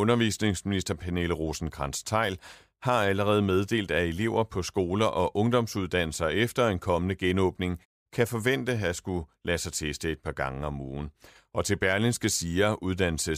undervisningsminister Pernille rosenkrantz teil har allerede meddelt, at elever på skoler og ungdomsuddannelser efter en kommende genåbning kan forvente at have skulle lade sig teste et par gange om ugen. Og til Berlinske siger uddannelses-